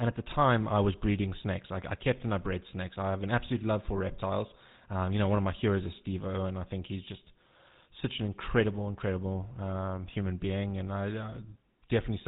And at the time, I was breeding snakes. I, I kept and I bred snakes. I have an absolute love for reptiles. Um, you know, one of my heroes is Steve O, and I think he's just such an incredible, incredible um, human being, and I uh, definitely